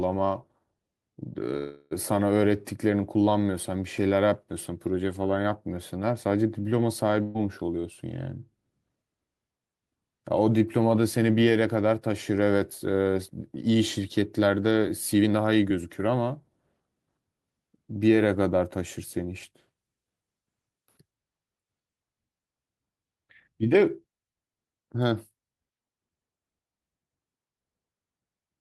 ama e, sana öğrettiklerini kullanmıyorsan, bir şeyler yapmıyorsan, proje falan yapmıyorsan her sadece diploma sahibi olmuş oluyorsun yani. Ya o diploma da seni bir yere kadar taşır. Evet, e, iyi şirketlerde CV'nin daha iyi gözükür ama bir yere kadar taşır seni işte. Bir de Heh.